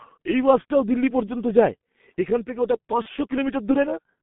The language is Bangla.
এই বাসটাও দিল্লি পর্যন্ত যায়? এখান থেকে ওটা পাঁচশো কিলোমিটার দূরে না?